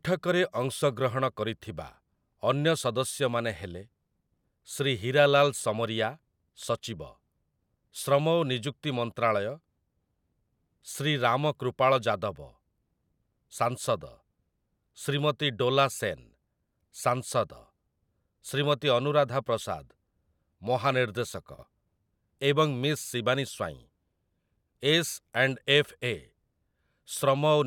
ବୈଠକରେ ଅଂଶଗ୍ରହଣ କରିଥିବା ଅନ୍ୟ ସଦସ୍ୟମାନେ ହେଲେ, ଶ୍ରୀ ହୀରାଲାଲ ସମରିୟା, ସଚିବ, ଶ୍ରମ ଓ ନିଯୁକ୍ତି ମନ୍ତ୍ରାଳୟ, ଶ୍ରୀ ରାମ କୃପାଳ ଯାଦବ, ସାଂସଦ, ଶ୍ରୀମତୀ ଡୋଲା ସେନ୍, ସାଂସଦ, ଶ୍ରୀମତୀ ଅନୁରାଧା ପ୍ରସାଦ, ମହାନିର୍ଦ୍ଦେଶକ ଏବଂ ମିସ୍ ଶିବାନୀ ସ୍ୱାଇଁ, ଏସ୍‌.ଆଣ୍ଡ୍‌.ଏଫ୍.ଏ., ଶ୍ରମ ଓ